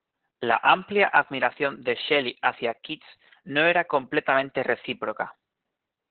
La amplia admiración de Shelley hacia Keats no era completamente recíproca.